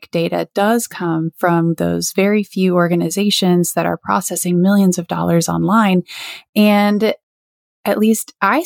data does come from those very few organizations that are processing millions of dollars online. And at least I